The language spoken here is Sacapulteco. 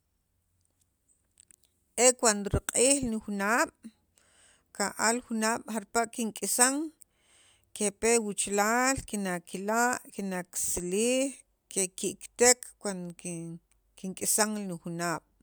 e cuando riq'iij nijunaab' ka'al junaab' jarpala' kink'isan kepe wuchalal kinakila' kinaksilij ke'kikitek cuand kink'isan nijunaab'